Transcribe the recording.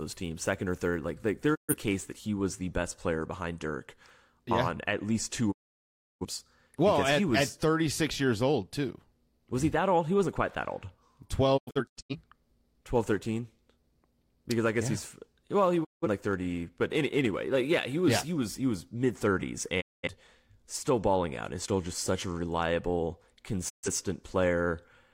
those teams, second or third. Like, like there case that he was the best player behind Dirk yeah. on at least two teams. Well, at, was, at 36 years old, too. Was he that old? He wasn't quite that old. 12, 13? 12, 13? Because I guess yeah. he's well, he would like 30, but any, anyway, like yeah, he was yeah. he was he was mid 30s and still balling out and still just such a reliable, consistent player